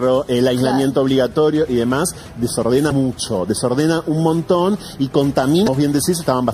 el aislamiento obligatorio y demás, desordena mucho, desordena un montón y contamina vos bien decís, estaban